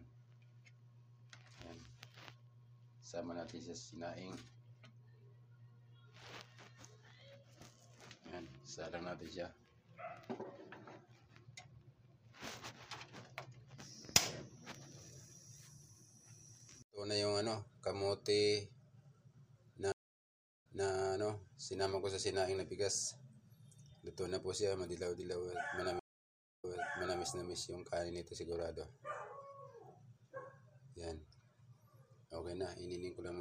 Ayan. Sama natin sa sinaing. Ayan, sarang natin siya. Ito na yung ano, kamote na ano, sinama ko sa sinaing na bigas. Luto na po siya, madilaw-dilaw, manamis-namis yung kanin nito sigurado. Yan. Okay na, ininin ko lang